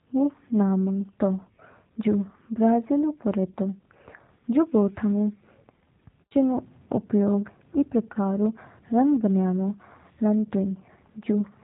नामंग तो। जू ब्राज़ीलऊ परेतो। जूबोठंगगू शिंगगू उपयोग इ प्रकारऊ रंग बनयामो लानतोइ जू